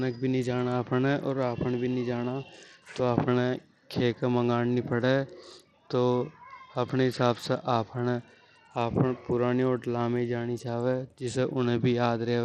मनक भी नि जाने आफ़ने ओर आफ़न भी नि जाना। तो खेखे मांगड़नी पड़े तो आपहने अपने हिसाब से पुरानी होटला में ही जानो चावे